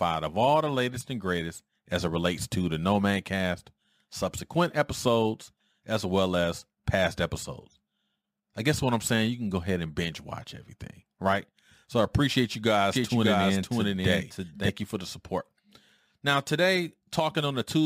of all the latest and greatest as it relates to the Nomad Cast, subsequent episodes, as well as past episodes. I guess what I'm saying, you can go ahead and binge watch everything, right? So I appreciate you guys tuning in today. Thank you for the support. Now, today, talking on a